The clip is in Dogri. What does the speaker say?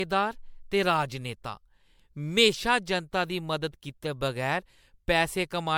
ते राजनेता म्हेशा जनता दी मदद कीते बगैर पैसे कमाने